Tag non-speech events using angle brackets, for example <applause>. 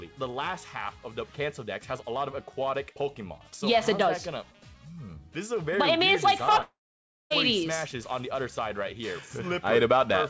the last half of the Kanto dex has a lot of aquatic Pokemon. So yes, it does. Gonna... Hmm. This is a very. But I mean, it's like fuck Hades. Smashes on the other side right here. <laughs> I ain't about that.